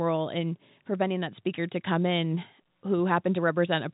role in preventing that speaker to come in who happened to represent a